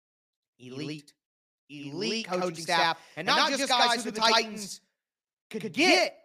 Elite, elite coaching staff, and not just guys who the Titans could get,